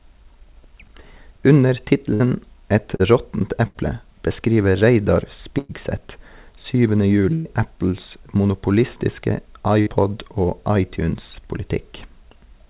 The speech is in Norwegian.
Under tittelen "Et råttent eple" beskriver Reidar Spigseth 7. juli Apples monopolistiske iPod- og iTunes-politikk.